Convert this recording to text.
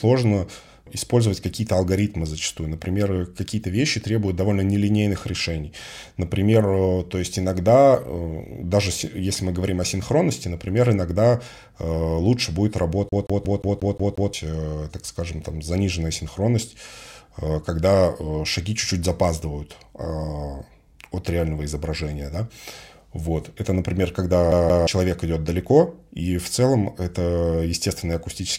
сложно использовать какие-то алгоритмы зачастую. Например, какие-то вещи требуют довольно нелинейных решений. Например, э, то есть иногда, э, даже если мы говорим о синхронности, например, иногда э, лучше будет работать, так скажем, там заниженная синхронность, когда шаги чуть-чуть запаздывают от реального изображения, да, вот. Это, например, когда человек идет далеко, и в целом это естественный акустический